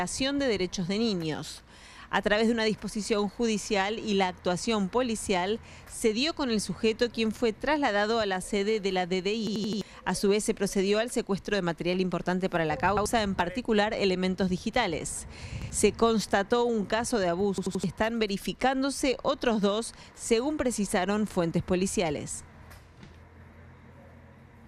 vulneración de derechos de niños a través de una disposición judicial y la actuación policial, se dio con el sujeto quien fue trasladado a la sede de la DDI. A su vez se procedió al secuestro de material importante para la causa, en particular elementos digitales. Se constató un caso de abuso y están verificándose otros dos, según precisaron fuentes policiales.